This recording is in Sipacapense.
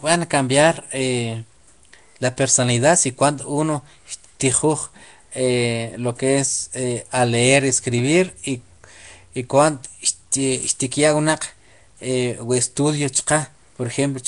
xtkb'an kambiar e la personalidad si kwaant uno xtijuuj lo ke es a leer y a escribir y kwaant xtik yaa wnaq wu estudio chqe por ejemplo